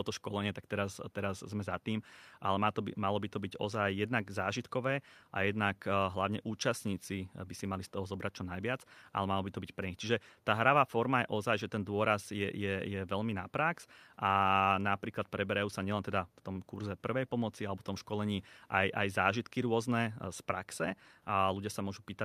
to školenie, tak teraz, teraz sme za tým, ale má to by, malo by to byť ozaj jednak zážitkové a jednak uh, hlavne účastníci eh, by si mali z toho zobrať čo najviac, ale malo by to byť pre nich. Čiže tá hravá forma je ozaj, že ten dôraz je, je, je veľmi na prax a napríklad preberajú sa nielen teda v tom kurze prvej pomoci alebo v tom školení aj, aj zážitky rôzne eh, z praxe a ľudia sa môžu pýtať